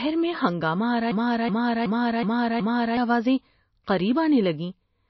شہر میں ہنگامہ آرائی آوازیں قریب آنے لگیں